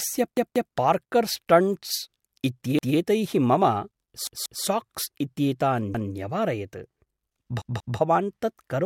Parker stunts इत्येतैः मम socks इत्येतान् न्यवारयत्, भवान् तत्करोति